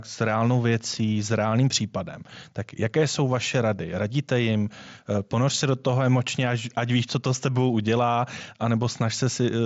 s reálnou věcí, s reálným případem. Tak jaké jsou vaše rady? Radíte jim, eh, ponož se do toho emočně, až, ať víš, co to s tebou udělá, anebo snaž se si,